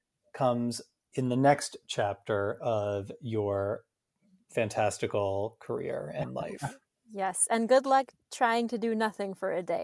comes in the next chapter of your fantastical career and life. Yes. And good luck trying to do nothing for a day.